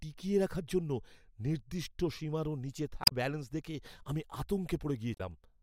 টিকিয়ে রাখার জন্য নির্দিষ্ট সীমারও নীচে থাকা ব্যালেন্স দেখে আমি আতঙ্কে পড়ে গিয়েছিলাম।